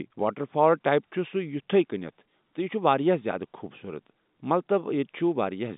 Water fall type چھِ سُہ تِتھَے کٔنِیٚتھ تہِ چھُ واریاہ زیادٕ خوٗبصوٗرت۔ مطلب ییٚتہِ چھُ واریاہ